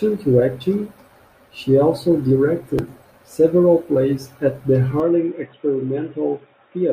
to acting, she also directed several plays at the Harlem Experimental